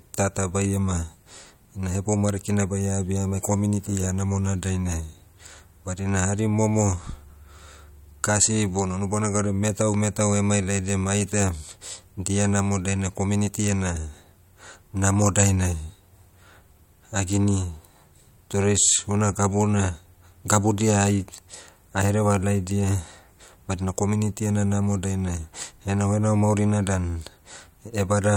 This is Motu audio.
tata baiema, ina hebou marakina baia abia amai community ihanamona dainai, badina hari momo, kasi bona unubana gaudia metau metau emailaidiam aitiam, dia namo dainai community ena, namo dainai, agini, toreis huna gabu na, gabudia ai, ahereva laidia, badina community ena namo dainai. Henaohenao maurina dan, ebada,